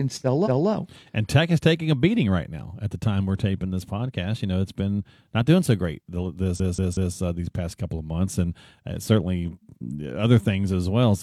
and sell low. And tech is taking a beating right now. At the time we're taping this podcast, you know, it's been not doing so great this uh, these past couple of months, and uh, certainly other things as well.